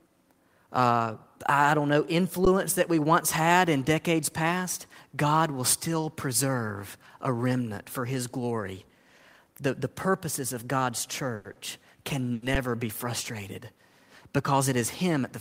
uh, I don't know, influence that we once had in decades past, God will still preserve a remnant for his glory. The, the purposes of God's church can never be frustrated because it is him at the